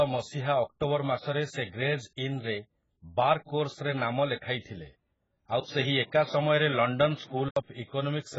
ମସିହା ଅକ୍ଟୋବର ମାସରେ ସେ ଗ୍ରେଜ୍ ଇନରେ ବାର୍ କୋର୍ସରେ ନାମ ଲେଖାଇଥିଲେ, ଆଉ ସେହି ଏକା ସମୟରେ ଲଣ୍ଡନ୍ ସ୍କୁଲ୍‌ ଅଫ୍ ଇକୋନୋମିକ୍ସରେ